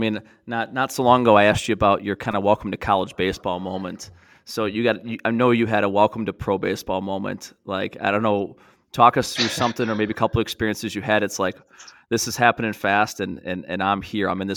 mean, not not so long ago, I asked you about your kind of welcome to college baseball moment. So you got, you, I know you had a welcome to pro baseball moment. Like I don't know, talk us through something or maybe a couple experiences you had. It's like this is happening fast, and and and I'm here. I'm in this